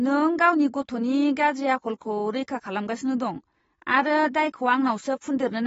नों गावनि गथ'नि गाज्रि आखलखौ रैखा खालामगासिनो दं आरो दायखौ आंनावसो फुन्देरनो